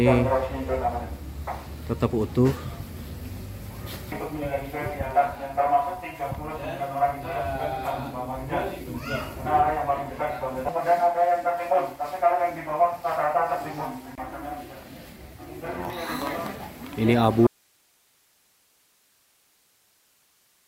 ini tetap utuh ini abunya